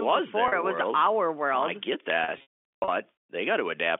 before it was our world. I get that. But they got to adapt